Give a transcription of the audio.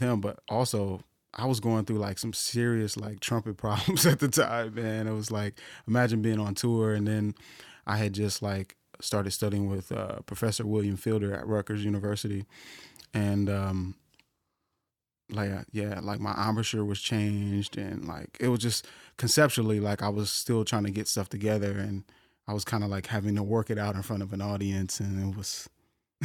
him, but also I was going through like some serious like trumpet problems at the time, man. It was like imagine being on tour and then I had just like started studying with uh, Professor William Fielder at Rutgers University, and um, like uh, yeah, like my embouchure was changed and like it was just conceptually like I was still trying to get stuff together and I was kind of like having to work it out in front of an audience and it was